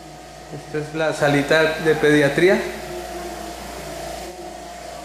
Esta es la salita de pediatría.